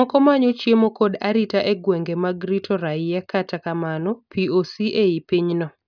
manyo chiemo kod arita e gwenge mag rito raia kata kamano POC e i pinyno.